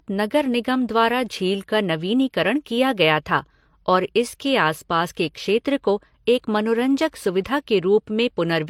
नगर निगम द्वारा झील का नवीनीकरण किया गया था, और इसके आसपास के क्षेत्र को एक मनोरंजक सुविधा के रूप में